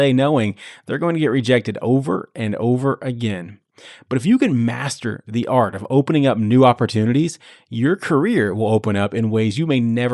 day knowing they're going to get rejected over and over again. But if you can master the art of opening up new opportunities, your career will open up in ways you may never